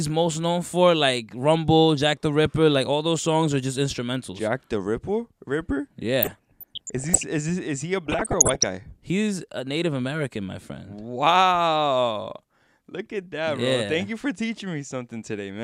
most known for, like Rumble, Jack the Ripper, like all those songs are just instrumentals. Jack the Ripper, Ripper. Yeah. Is he is is he a black or a white guy? He's a Native American, my friend. Wow, look at that, bro! Yeah. Thank you for teaching me something today,